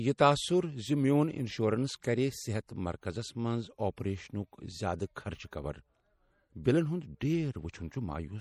یہ تاثر ز میون انشورنس کر صحت مرکزس منٛز آپریشنک زیادٕ خرچہٕ کور۔ بلن ہنٛد ڈیر وٕچھن چھ مایوس